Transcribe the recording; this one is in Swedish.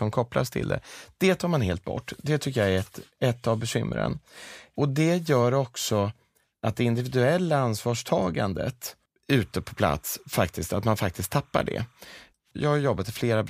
som kopplas till det. Det tar man helt bort. Det tycker jag är ett, ett av bekymren. Och det gör också att det individuella ansvarstagandet ute på plats, faktiskt, att man faktiskt tappar det jag har jobbat i flera